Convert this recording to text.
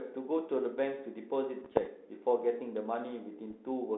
have to go to a bank to deposit the cheque before getting the money within two working